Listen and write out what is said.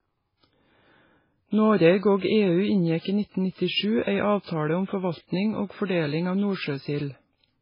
Noreg og EU inngjekk i 1997 ei avtale om forvaltning og fordeling av nordsjøsild.